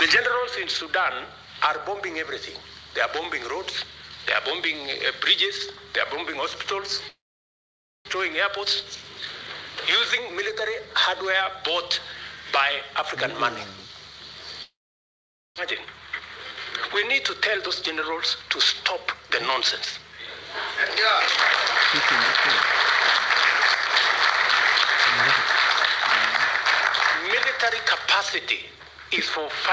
The generals in Sudan are bombing everything. They are bombing roads, they are bombing uh, bridges, they are bombing hospitals, destroying airports, using military hardware bought by African money. imagine. We need to tell those generals to stop the nonsense. military capacity is for